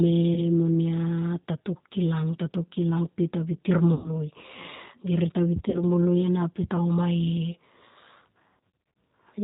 me monia ta to kilang tatokilang pe ta vitir moloi gere ta vitir ena pe ta uma e,